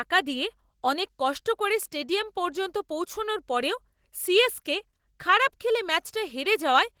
টাকা দিয়ে অনেক কষ্ট করে স্টেডিয়াম পর্যন্ত পৌঁছনোর পরেও সিএসকে খারাপ খেলে ম্যাচটা হেরে যাওয়ায়